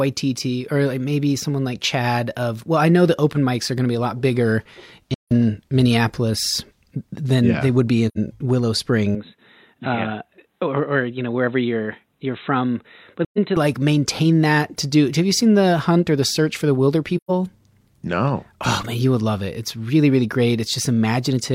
waititi or like maybe someone like chad of well i know the open mics are going to be a lot bigger in minneapolis than yeah. they would be in willow springs uh, yeah. or, or you know wherever you're you're from but then to like maintain that to do have you seen the hunt or the search for the wilder people no oh man you would love it it's really really great it's just imaginative